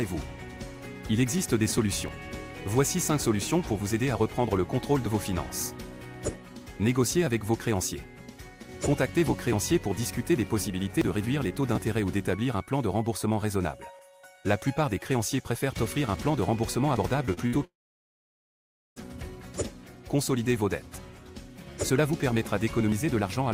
Il existe des solutions. Voici 5 solutions pour vous aider à reprendre le contrôle de vos finances. Négocier avec vos créanciers. Contactez vos créanciers pour discuter des possibilités de réduire les taux d'intérêt ou d'établir un plan de remboursement raisonnable. La plupart des créanciers préfèrent offrir un plan de remboursement abordable plutôt Consolidez vos dettes. Cela vous permettra d'économiser de l'argent à